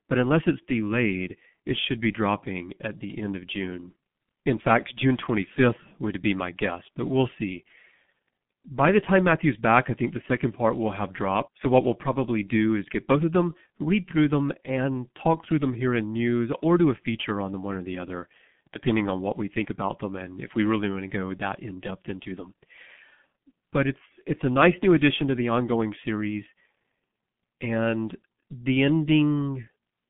but unless it's delayed, it should be dropping at the end of June. In fact, June 25th would be my guess, but we'll see. By the time Matthew's back, I think the second part will have dropped. So, what we'll probably do is get both of them, read through them, and talk through them here in news or do a feature on them one or the other, depending on what we think about them and if we really want to go that in depth into them but it's it's a nice new addition to the ongoing series and the ending